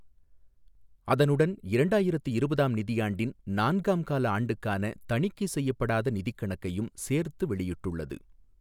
அதனுடன் இரண்டாயிரத்து இருபதாம் நிதியாண்டின் நான்காம் கால ஆண்டுக்கான தணிக்கைச் செய்யப்படாத நிதிக் கணக்கையும் சேர்த்து வெளியிட்டுள்ளது.